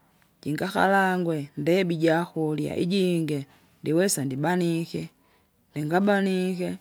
jingakarangwe ndebi jakurya ijinge ndiwesa ndibanike, ndingabanike,